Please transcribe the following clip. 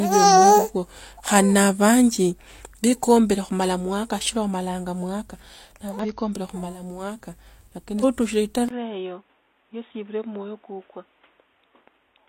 yebulwa mmoyo kukwo khai n abhanji bekombile khumala mwaka mala sa mala mwaka otushile tarehe hiyo, usubile mmoyo kukwo.